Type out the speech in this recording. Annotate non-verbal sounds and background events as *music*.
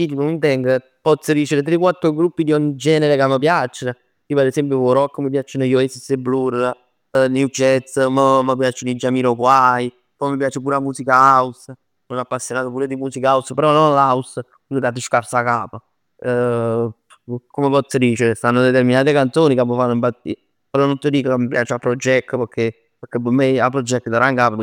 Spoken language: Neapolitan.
nun teng, pozz dicere tre quatt gruppi di ogni genere ca m'piaccn. Tipo 'o rock m' piaccn gli Oasis e i Blur, ner jazz m- mi piacciono i Jamiroquai. Poi m' piac pur 'a musica house. Sono appassionato pure di musica house, però non l'house chell cà t' scass à cap. *hesitation* Comm pozz dicere, stann determinate canzon cà m' fann impazzì. Però nun t' dic cà m' piac Afrojack pecchè, pecchè p' me Afrojack t' da 'ncap ma